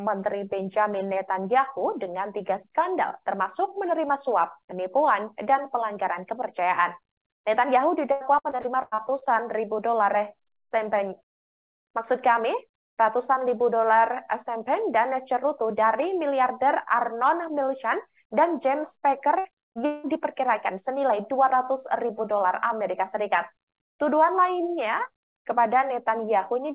Menteri Benjamin Netanyahu dengan tiga skandal, termasuk menerima suap, penipuan, dan pelanggaran kepercayaan. Netanyahu didakwa menerima ratusan ribu dolar sempen. Maksud kami, ratusan ribu dolar sempen dan cerutu dari miliarder Arnon Milchan dan James Packer yang diperkirakan senilai 200 ribu dolar Amerika Serikat. Tuduhan lainnya kepada Netanyahu ini